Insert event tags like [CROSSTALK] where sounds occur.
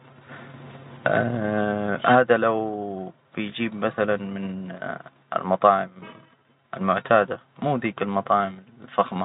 [HESITATION] هذا لو بيجيب مثلا من المطاعم المعتادة مو ذيك المطاعم الفخمة.